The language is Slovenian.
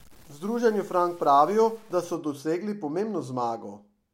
V združenju Frank pravijo, da so dosegli pomembno zmago.